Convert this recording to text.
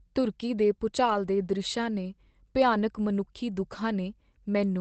ਤੁਰਕੀ ਦੇ ਭੂਚਾਲ ਦੇ ਦ੍ਰਿਸ਼ਾਂ ਨੇ ਭਿਆਨਕ ਮਨੁੱਖੀ ਦੁੱਖਾਂ ਨੇ ਮੈਨੂੰ